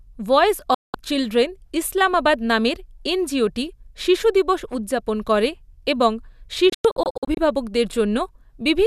voice children Islamabad নামের এনজিওটি শিশু দিবস উদযাপন করে এবং শিশু ও অভিভাবকদের জন্য বিভিন্ন